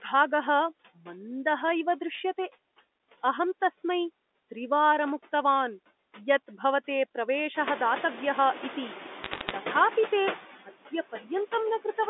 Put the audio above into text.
मन्दः इव दृश्यते। अहं तस्मै त्रिवारम् उक्तवान् यत् भवते प्रवेशः दातव्यः इति, तथापि ते अद्यपर्यन्तं न